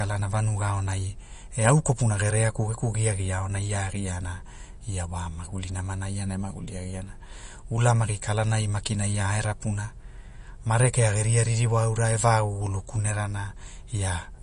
kalana vanuga aonai, e au kopuna gereaku giagia aonai ia giana, ia wa maguli naman iana e maguli agiana. Ulamagi kalanai makina ia a e rapuna, marekea geria ririwa aura e va gulugulu kunerana, ia,